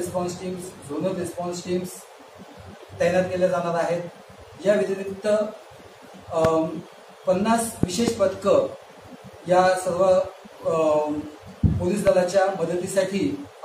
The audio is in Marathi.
response teams zonal response teams तैनात केल्या जाणार आहेत या व्यतिरिक्त पन्नास विशेष पथकं या सर्व पोलीस दलाच्या मदतीसाठी